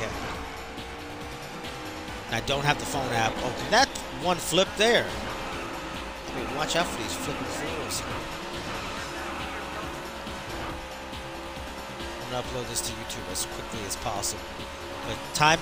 again. I don't have the phone app Oh, That one flip there. I mean, watch out for these flipping fools. I'm gonna upload this to YouTube as quickly as possible. But time